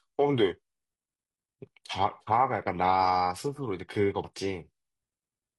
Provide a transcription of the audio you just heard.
어, 근데, 자, 자아가 약간 나 스스로 이제 그거 맞지?